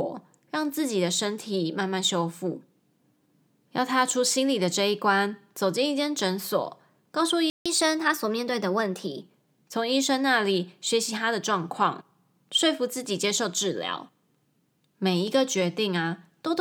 活，让自己的身体慢慢修复。要踏出心理的这一关，走进一间诊所，告诉医生他所面对的问题，从医生那里学习他的状况，说服自己接受治疗。每一个决定啊，都